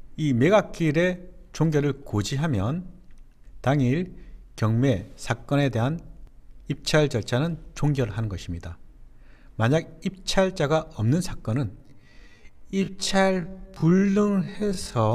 이 매각길의 종결을 고지하면 당일 경매 사건에 대한 입찰 절차는 종결하는 것입니다. 만약 입찰자가 없는 사건은 입찰 불능 해서